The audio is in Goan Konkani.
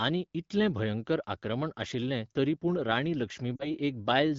आनी इतलें भयंकर आक्रमण आशिल्ले तरी पूण राणी लक्ष्मीबाई एक बायल